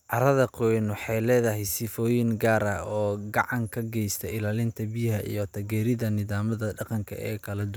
Carrada qoyan waxay leedahay sifooyin gaar ah oo gacan ka geysta ilaalinta biyaha iyo taageeridda nidaamyada deegaanka ee kala